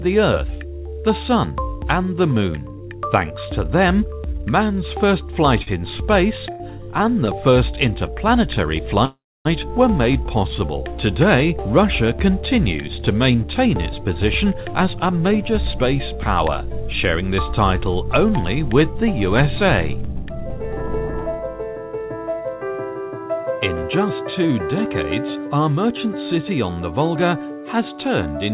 the Earth, the Sun and the Moon. Thanks to them, man's first flight in space and the first interplanetary flight were made possible. Today, Russia continues to maintain its position as a major space power, sharing this title only with the USA. In just two decades, our merchant city on the Volga has turned